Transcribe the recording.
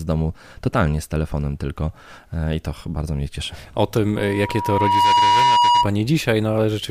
domu totalnie z telefonem tylko e, i to bardzo mnie cieszy. O tym, jakie to rodzi zagrożenia, to chyba nie dzisiaj, no ale